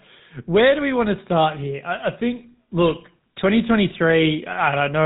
Where do we want to start here? I, I think. Look, 2023, and I